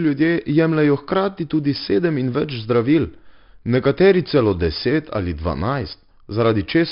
ljudje jemljejo hkrati tudi sedem in več zdravil, nekateri celo deset ali dvanajst, zaradi